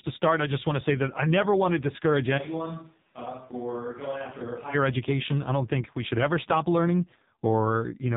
to start, I just want to say that I never want to discourage anyone uh, for going after higher education. I don't think we should ever stop learning or, you know,